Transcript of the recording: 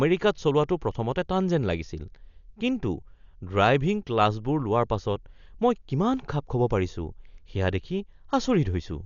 আমেৰিকাত চলোৱাটো প্ৰথমতে টান যেন লাগিছিল, কিন্তু ড্ৰাইভিং ক্লাছবোৰ লোৱাৰ পাছত মই কিমান খাপ খাব পাৰিছোঁ সেয়া দেখি আচৰিত হৈছোঁ।